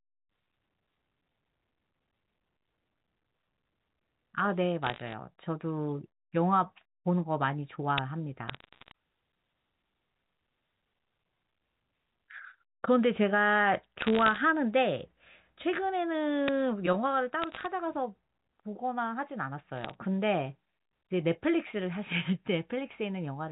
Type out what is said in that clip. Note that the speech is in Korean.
아, 네, 맞아요. 저도 영화 보는 거 많이 좋아합니다. 그런데 제가 좋아하는데, 최근에는 영화를 따로 찾아가서 보거나 하진 않았어요. 근데 이제 넷플릭스를 사실 넷플릭스에 있는 영화를